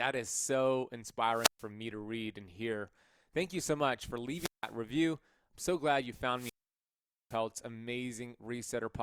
That is so inspiring me to read and hear. Thank you so much for leaving review. I'm so glad you found Pelz's amazing Resetter